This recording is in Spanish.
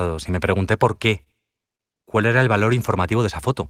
y me pregunté por qué, cuál era el valor informativo de esa foto.